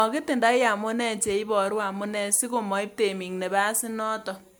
Makitindoi amune cheiboru amune si komoib temik napasinoton.